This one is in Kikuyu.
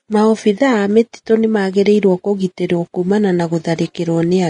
Maobithaa a mĩtitu nĩmagĩrĩire kũgitĩrwo kuumana na gũtharĩkĩrwo nĩ